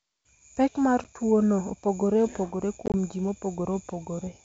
Pek mar tuwono opogore opogore kuom ji mopogore opogore.